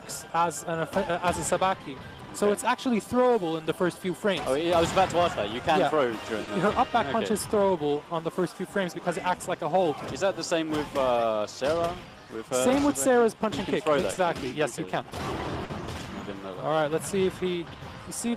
works as, an, uh, as a sabaki. So okay. it's actually throwable in the first few frames. Oh, yeah, I was about to ask that. You can yeah. throw during that. Her up back okay. punch is throwable on the first few frames because it acts like a hold. Is that the same with uh, Sarah? With her. same with Sarah's punch and kick. Exactly. Yes, okay. you can. All right, let's see if he you see,